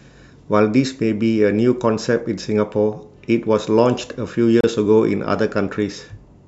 while this may be A new concept in Singapore IT was launched A few years ago in other countries